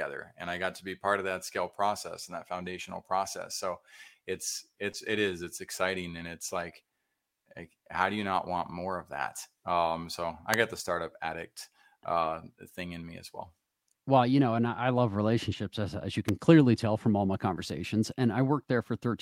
together. And I got to be part of that scale process and that foundational process. So it's it's it is it's exciting and it's like, like how do you not want more of that? Um, so I got the startup addict uh, thing in me as well well, you know, and I, love relationships as, as you can clearly tell from all my conversations. And I worked there for 13